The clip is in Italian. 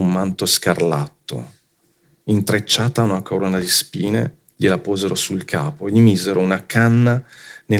un manto scarlatto, intrecciata una corona di spine, gliela posero sul capo, gli misero una canna nella